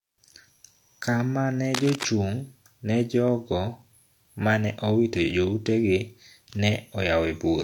Kama ne jochung` ne jogo ma ne owito joutegi ne oyawo bura